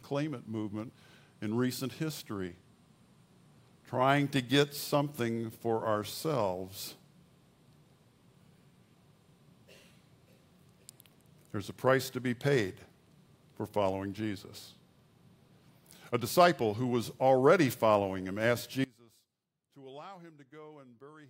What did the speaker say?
claim it movement in recent history. Trying to get something for ourselves. There's a price to be paid for following Jesus a disciple who was already following him asked Jesus